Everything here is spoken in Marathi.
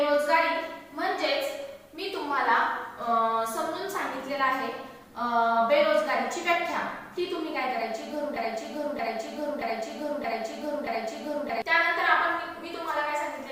शब्दाची व्याख्या ही तुम्ही काय करायची घरून त्यानंतर आपण मी तुम्हाला काय सांगितलेले